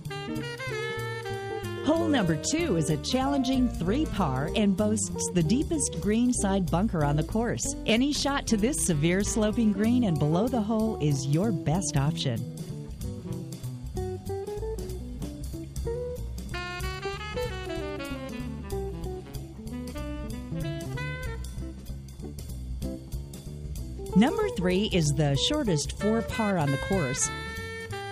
Hole number two is a challenging three par and boasts the deepest greenside bunker on the course. Any shot to this severe sloping green and below the hole is your best option. Number three is the shortest four par on the course,